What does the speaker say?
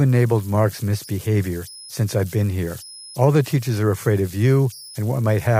enabled Mark's misbehavior since I've been here. All the teachers are afraid of you and what might